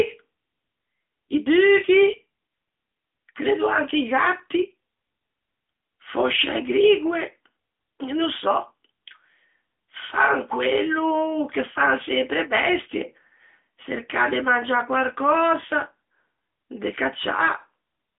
i dughi, creddo anche i gatti, fòscia e grigue, e no sò, fan quello che fan sempre e bestie, çercâ de mangiâ quarcösa, de cacciâ,